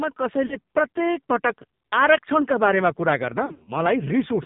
कसैले प्रत्येक पटक आरक्षणका बारेमा कुरा गर्दा मलाई रिस उठ्छ।